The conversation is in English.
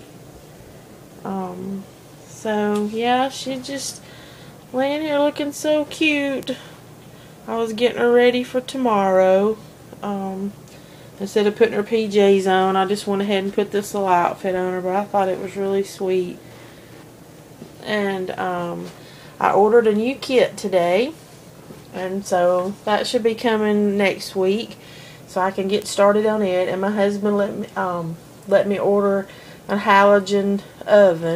Um, so, yeah, she's just laying here looking so cute. I was getting her ready for tomorrow. Um, Instead of putting her PJs on, I just went ahead and put this little outfit on her, but I thought it was really sweet. And um, I ordered a new kit today, and so that should be coming next week, so I can get started on it. And my husband let me, um, let me order a halogen oven,